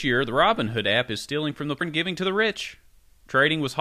year, the Robin Hood app is stealing from the and giving to the rich. Trading was